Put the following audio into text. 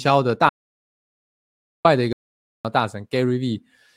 销的大外的一个大神 Gary V。